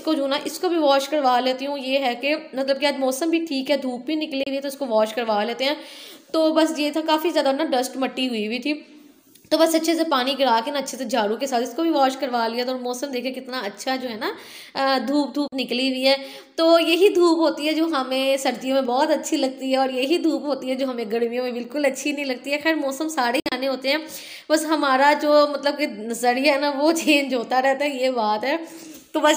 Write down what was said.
इसको जो ना इसको भी वॉश करवा लेती हूँ ये है कि मतलब कि आज मौसम भी ठीक है धूप भी निकली हुई है तो इसको वॉश करवा लेते हैं तो बस ये था काफ़ी ज़्यादा ना डस्ट मट्टी हुई हुई थी तो बस अच्छे से पानी गिरा के ना अच्छे से झाड़ू के साथ इसको भी वॉश करवा लिया तो और मौसम देखिए कितना अच्छा जो है ना धूप धूप निकली हुई है तो यही धूप होती है जो हमें सर्दियों में बहुत अच्छी लगती है और यही धूप होती है जो हमें गर्मियों में बिल्कुल अच्छी नहीं लगती है खैर मौसम सारे ही आने होते हैं बस हमारा जो मतलब कि नज़रिया है ना वो चेंज होता रहता है ये बात है तो बस